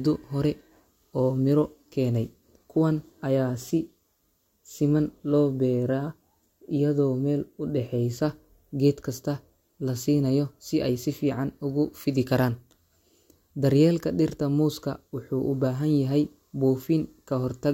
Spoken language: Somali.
hore oo miro keenay. Kuwan ayaa si siman loo beeraa, iyadoo meel u dhexeeysa geed kasta la siinayo si ay si fiican ugu fidi karaan. Daryeelka dhirta muuska wuxuu u baahan yahay buufin ka hortagga.